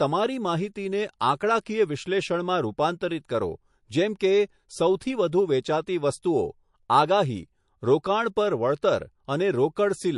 તમારી માહિતીને આંકડાકીય વિશ્લેષણમાં રૂપાંતરિત કરો, જેમ કે સૌથી વધુ વેચાતી વસ્તુઓ, આગાહી, રોકાણ પર વળતર અને રોકડ